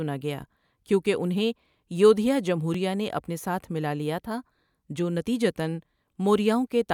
سنا گیا کیونکہ انھیں یودھیا جمہوریہ نے اپنے ساتھ ملالیا تھا جو نتیجتاً موریاؤں کے